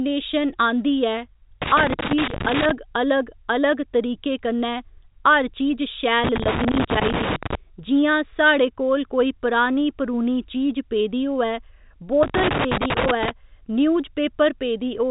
imagination आंदी ऐ हर चीज अलग अलग अलग तरीके कन्नै हर चीज शैल लग्गनी चाही दी जि'यां साढ़े कोल कोई परानी परूनी चीज पेदी होऐ बोतल पे दी होऐ न्यूज पेपर पेदी